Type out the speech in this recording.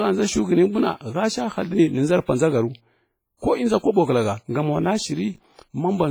nʒa shu təni mbu na halsha haləni ni nʒa re pulanʒa həru ko inja koɓo klahə sam ulana shiri ma mbua